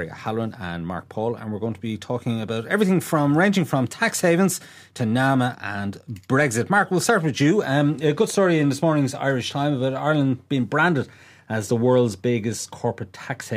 Halloran, and Mark Paul, and we're going to be talking about everything from ranging from tax havens to NAMA and Brexit. Mark, we'll start with you. Um, a good story in this morning's Irish Times about Ireland being branded as the world's biggest corporate tax